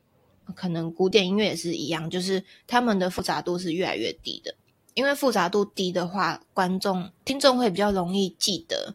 可能古典音乐也是一样，就是他们的复杂度是越来越低的，因为复杂度低的话，观众听众会比较容易记得